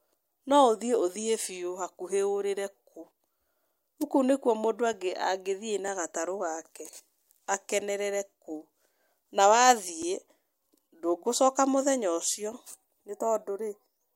No ũthiĩ ũthiĩ biũ hakuhĩ ũrĩre kuo. Kũu nĩkuo mũndũ angĩthiĩ na gatarũ gake, akenerere kũu. Na wathiĩ, ndũgũcoka mũthenya ũcio, nĩ tondũ rĩ